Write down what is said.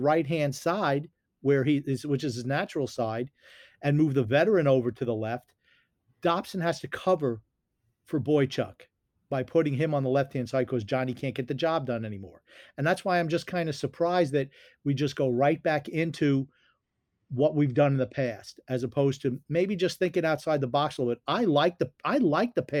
right hand side where he is, which is his natural side, and move the veteran over to the left Dobson has to cover for Boychuk by putting him on the left hand side because Johnny can't get the job done anymore. And that's why I'm just kind of surprised that we just go right back into what we've done in the past, as opposed to maybe just thinking outside the box a little bit. I like the I like the